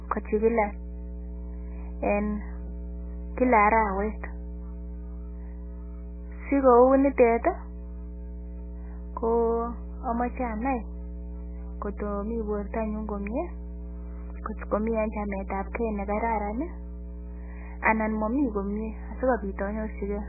kochigilan, en kila arawet. Si kou nitet ii ko amache anae kot komi bortanyun komyee. Kot ami en chametab ge nekararan anan momi komye asikobit anyorjige